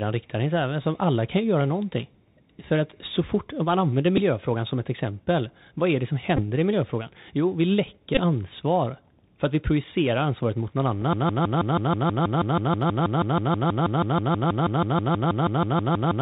riktar in. alla kan ju göra någonting. För att så fort man använder miljöfrågan som ett exempel, vad är det som händer i miljöfrågan? Jo, vi läcker ansvar. För att vi projicerar ansvaret mot någon annan. Va?